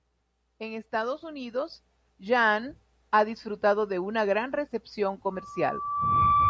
En Estados Unidos, "Jan" ha disfrutado de una gran recepción comercial.